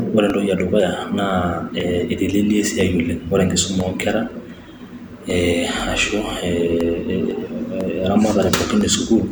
ore entoki edukuya naa itelelia esiai oleng', ore enkisuma oonkerra ashu eramatare pookin e sukuul